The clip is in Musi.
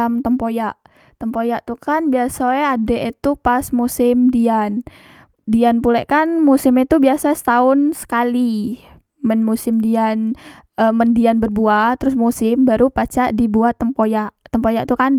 tempoyak tempoyak tukan biaso e ade e tu pas mosem dian dian pulek kan mosem e itu biase setaon sekali men mosem dian e men dian bebuah teros mosem baru pacak dibuat tempoyak tempoyak tu kan